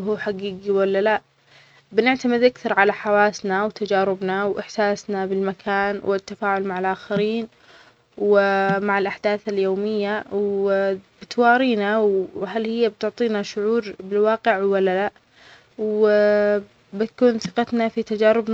حقيقي ولا لأ بنعتمد أكثر على حواسنا وتجاربنا وإحساسنا بالمكان والتفاعل مع الآخرين ومع الأحداث اليومية و بتوارينا وهل هي بتعطينا شعور بالواقع ولا لا وبتكون ثقتنا في تجاربنا